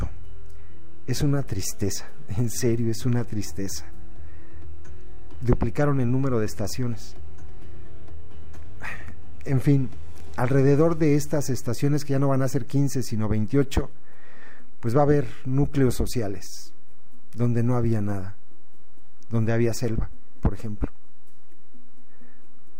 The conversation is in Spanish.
Es una tristeza, en serio, es una tristeza. Duplicaron el número de estaciones. En fin, alrededor de estas estaciones que ya no van a ser 15 sino 28, pues va a haber núcleos sociales donde no había nada, donde había selva, por ejemplo.